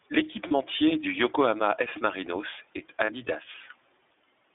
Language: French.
L'équipementier du Yokohama F·Marinos est Adidas.